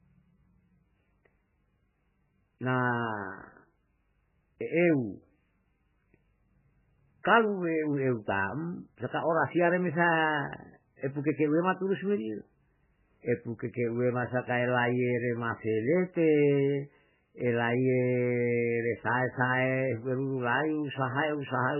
na eeu, kalu eu eu tam saka orasiya reme sa epukekeuwema turus me royo, epukekeuwema sakai laiye re maselelete, elaiiye resae sae ehueru layu sahae usahae,